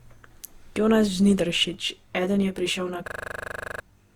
Jonas Žnidaršič: 'Eden je prišel na